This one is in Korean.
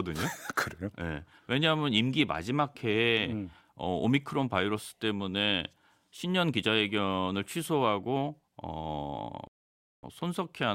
그래요? 네. 왜냐하면 임기 마지막 해에 음. 어, 오미크론 바이러스 때문에 신년 기자회견을 취소하고 어, 손석희